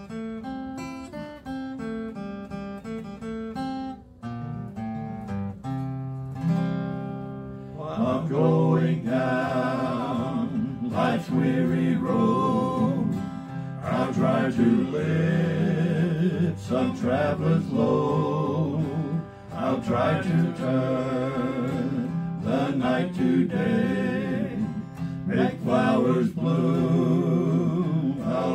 going down life's weary road. I'll try to lift some traveler's load. I'll try to turn the night to day, make flowers bloom